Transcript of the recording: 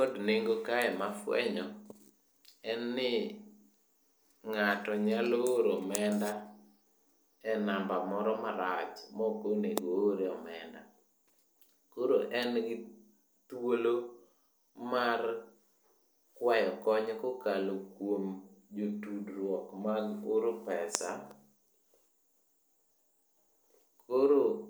kod nengo kae mafwenyo en ni ng'ato nyalo oro omenda e namba moro marach mokonego oore omenda. Koro en gi thuolo mar kwayo kony kokalo kuom jotudruok mar oro pesa. Koro